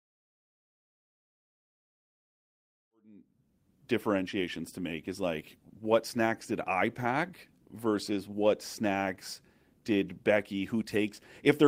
there is a couple, you know, important differentiations to make is like what snacks did I pack versus what snacks did Becky, who takes, if there